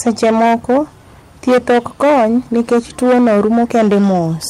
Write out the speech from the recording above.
Seche moko ,thieth ok kony ni kech tuo no rumo kende mos.